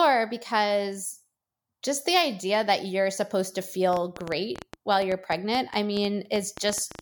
because just the idea that you're supposed to feel great while you're pregnant, I mean, is just